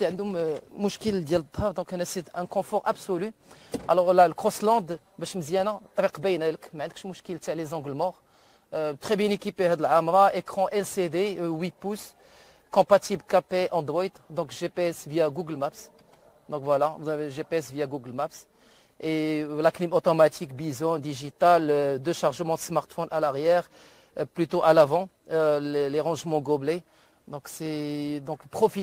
Donc, un confort absolu. Alors là, le Crossland, c'est très bien. les angles morts. Euh, très bien équipé, l'AMRA, écran LCD 8 euh, pouces. Compatible avec Android. Donc, GPS via Google Maps. Donc voilà, vous avez le GPS via Google Maps et la clim automatique bison, digital, euh, deux chargement de smartphone à l'arrière, euh, plutôt à l'avant, euh, les, rangements gobelets. Donc c'est donc profitez